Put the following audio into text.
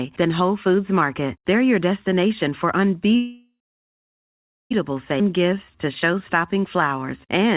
than Whole Foods Market. They're your destination for unbeatable savings, gifts to show stopping flowers and